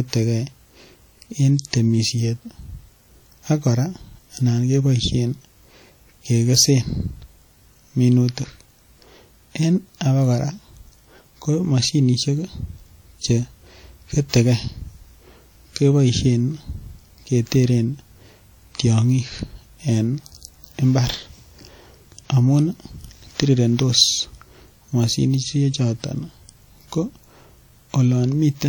Kete gen en temishet i, ak kora anan kepaishen kekesen minutik. En apa kora ko mosinisiek che kete gen kepaishen ketere tiang'ik eng' imbar amun tirirendos mosinisiechoton. Ko olan miten